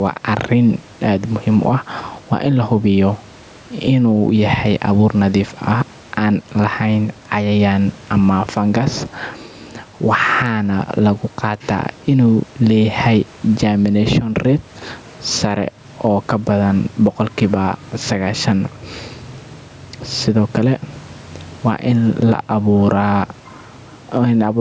waa arrin aad muhiim u ah—waa in la hubiyaa inuu yahay abuur nadiif ah, aan lahayn cayayaan ama fangas, waxaana lagu gartaa inuu leeyahay germination rate sare oo ka badan boqolkiiba sagaashan. Sidoo kale, waa in abuurka laga